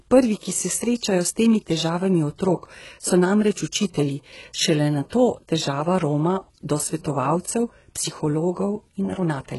Prvi, ki se srečajo s temi težavami otrok, so namreč učitelji, šele nato težava roma do svetovalcev, psihologov, ravnatelja.